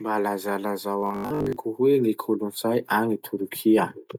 Mba lazalazao agnamiko hoe ny kolotsay agny Torkia?